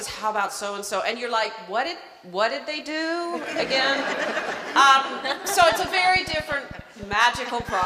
"How about so and so?" And you're like, "What did what did they do again?" Um, so it's a very different magical